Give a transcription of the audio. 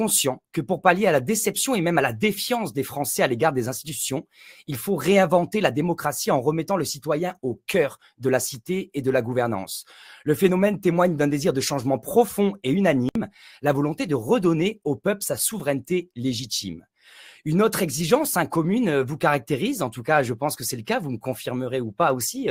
conscients que pour pallier à la déception et même à la défiance des Français à l'égard des institutions, il faut réinventer la démocratie en remettant le citoyen au cœur de la cité et de la gouvernance. Le phénomène témoigne d'un désir de changement profond et unanime la volonté de redonner au peuple sa souveraineté légitime. Une autre exigence hein, commune euh, vous caractérise, en tout cas, je pense que c'est le cas, vous me confirmerez ou pas aussi